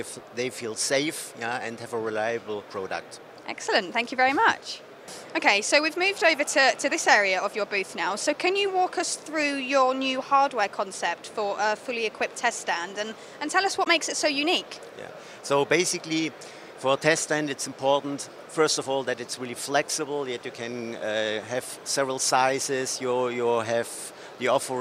they feel safe yeah, and have a reliable product. Excellent, thank you very much. Okay, so we've moved over to, to this area of your booth now. So can you walk us through your new hardware concept for a fully equipped test stand and, and tell us what makes it so unique? Yeah, so basically for a test stand it's important first of all that it's really flexible, yet you can uh, have several sizes, you, you have the offering